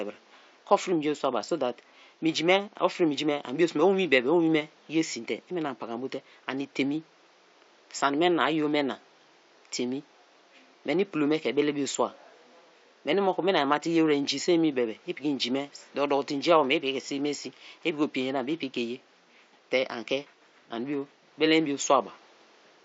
bra, ke ofri-minji bio suaba so that minji me, ofri minji me, anie bio sme owin be be, owin me ye sin te, i meniani pakan bo te ani teime, sani mena ayo me na tei me, meni pulo me ke bele io sua, meni moku minai-ma te i ye wer, inji so emi bebe, do ko, do ko te inji awome, i piki ke súme si, i piki opua nyana bebe i pi ke ye te ake a bio, bele-i bu suaba,